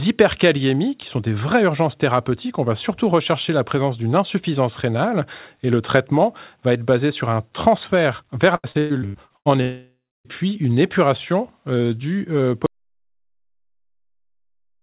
hyperkaliémies, qui sont des vraies urgences thérapeutiques, on va surtout rechercher la présence d'une insuffisance rénale et le traitement va être basé sur un transfert vers la cellule en puis une épuration euh, du euh, l'hypokaliémie,